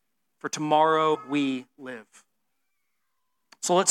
for tomorrow we live. So, let's